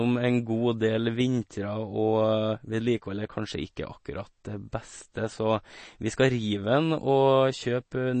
en god del vintre og vedlikeholdet er kanskje ikke akkurat det beste, så vi skal rive den og kjøpe